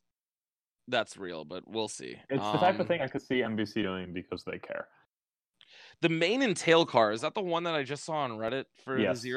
that's real, but we'll see. It's um, the type of um, thing I could see NBC doing because they care. The main and tail car is that the one that I just saw on Reddit for yes. the zero